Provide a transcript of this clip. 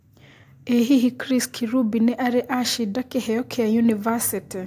ĩ hihi Chris Kirubi nĩ arĩ acĩnda Kĩheo kia nyũnibacĩtĩ